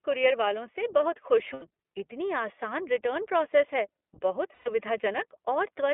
courier वालों से बहुत खुश इतनी आसान रिटर्न प्रोसेस है, बहुत सुविधाजनक और